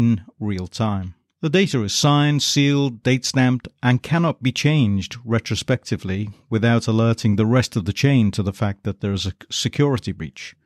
in real time. The data is signed, sealed, date stamped, and cannot be changed retrospectively without alerting the rest of the chain to the fact that there is a security breach.